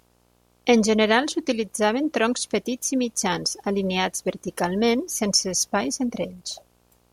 En general s'utilitzaven troncs petits i mitjans, alineats verticalment, sense espais entre ells.